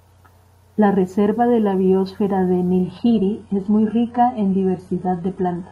La reserva de la biosfera de Nilgiri es muy rica en diversidad de plantas.